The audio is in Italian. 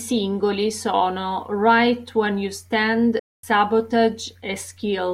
singoli sono "Rite When You Stand", "Sabotage" e "Skills".